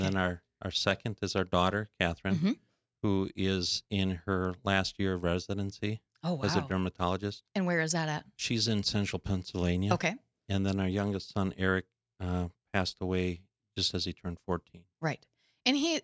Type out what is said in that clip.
then our our second is our daughter Catherine. Mm-hmm who is in her last year of residency oh, wow. as a dermatologist. And where is that at? She's in central Pennsylvania. Okay. And then our youngest son, Eric, uh, passed away just as he turned 14. Right. And he